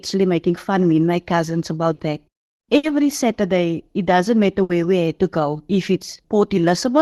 actually making fun, me and my cousins, about that. Every Saturday, it doesn't matter where we had to go, if it's Port Elizabeth